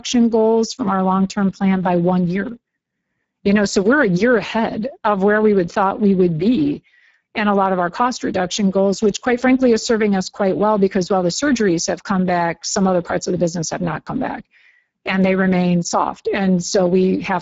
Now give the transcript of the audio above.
reduction goals from our long-term plan by one year. You know, so we're a year ahead of where we would thought we would be and a lot of our cost reduction goals, which quite frankly is serving us quite well because while the surgeries have come back, some other parts of the business have not come back and they remain soft. And so we have